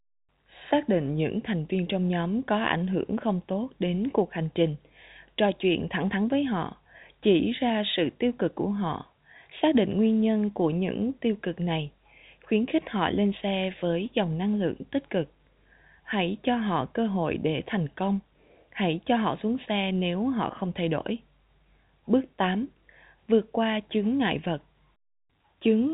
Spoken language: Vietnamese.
Xác định những thành viên trong nhóm có ảnh hưởng không tốt đến cuộc hành trình, trò chuyện thẳng thắn với họ, chỉ ra sự tiêu cực của họ, xác định nguyên nhân của những tiêu cực này, khuyến khích họ lên xe với dòng năng lượng tích cực hãy cho họ cơ hội để thành công hãy cho họ xuống xe nếu họ không thay đổi bước 8 vượt qua chứng ngại vật chứng